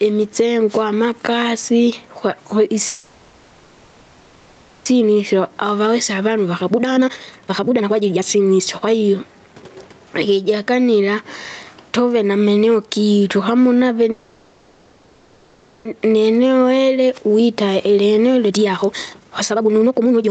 imisengwa, amakasi, kwa- kwaisinu isyo, avawesa avanu vakabudana, vakabudana kwajili jasyinu isyo kwahiyo, ikijakanila, tuve namaeneo kiitu kama unave ni- nieneo ili, wita ilieneo ili udiako, kwasababu nunoko umunu ujungi